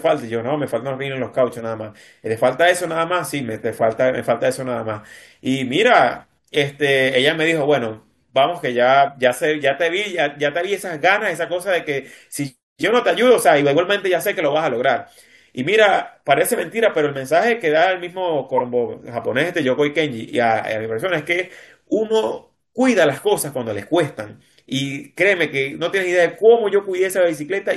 falta? Y yo, no, me faltan los vinos, los cauchos nada más. ¿Te falta eso nada más? Sí, me, te falta, me falta eso nada más. Y mira, este, ella me dijo, bueno, vamos que ya, ya, sé, ya te vi, ya, ya te vi esas ganas, esa cosa de que si yo no te ayudo, o sea, igualmente ya sé que lo vas a lograr. Y mira, parece mentira, pero el mensaje que da el mismo Colombo japonés, este Yokoi Kenji, y a, a mi persona es que uno cuida las cosas cuando les cuestan. Y créeme que no tienes idea de cómo yo cuidé esa bicicleta